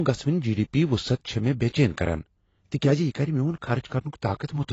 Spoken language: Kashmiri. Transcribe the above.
گژھہٕ وٕنۍ جی۔ ڈی۔ پی وٖصعت چھےٚ مےٚ بیچین كران تکیٛازِ یہ کَرِ میون خرچ کرنُک طاقت